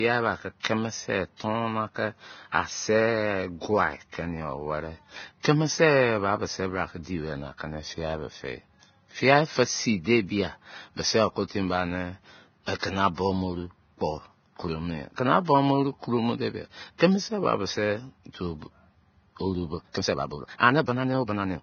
fiyai ba ki kimise toni ki ase gwai keni yo weri kimise ba bisi bra ki di weri na fiyai be feyi fiyai fisin de bia bise yo ko timi bani egena bomo oru kpo koromo yi egena buomo oru koromo de bia kimise ba bisi oru be kimi se ba bouido ani binani yo bina ni yo